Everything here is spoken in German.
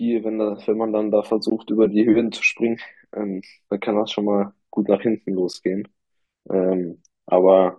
viel, wenn da, wenn man dann da versucht, über die Höhen zu springen, ähm, dann kann das schon mal gut nach hinten losgehen. Ähm, aber